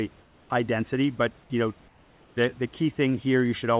high density. But you know, the the key thing here you should